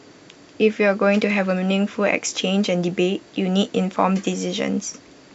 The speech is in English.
if you're going to have A meaningful exchange and debate you need informed decisions